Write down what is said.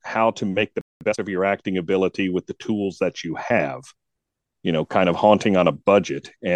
how to make the best of your acting ability with the tools that you have, you know, kind of haunting on a budget. And